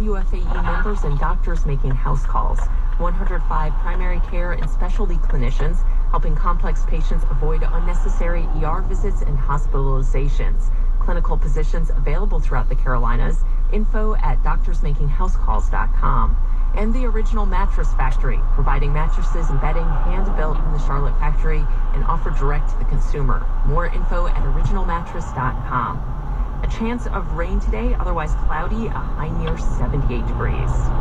WFAE members and doctors making house calls, 105 primary care and specialty clinicians helping complex patients avoid unnecessary ER visits and hospitalizations. Clinical positions available throughout the Carolinas. Info at doctorsmakinghousecalls.com original mattress factory, providing mattresses and bedding hand-built in the Charlotte factory and offered direct to the consumer. More info at originalmattress.com. A chance of rain today, otherwise cloudy, a high near 78 degrees.